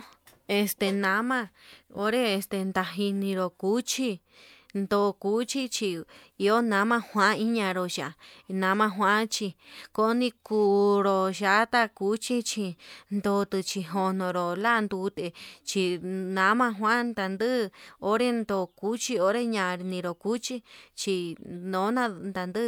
este nama onre hi tanjiniró cuchi ndo cuchi chí, iho nama njuan ineró ya nama kuan chí kuni kunru yata cuchi chí koni konoró lan ndute chi nama kuan, nduu onre ndon cuchi onre ñaninro cuchi chi nona kande